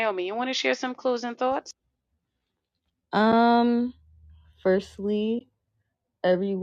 Naomi, you want to share some closing thoughts? Um, firstly,